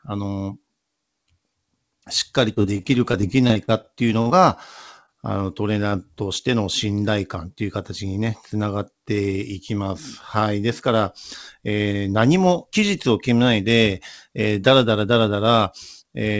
あのー、しっかりとできるかできないかっていうのが、あの、トレーナーとしての信頼感っていう形にね、つながっていきます。はい。ですから、えー、何も期日を決めないで、えー、だらだらだらだら、え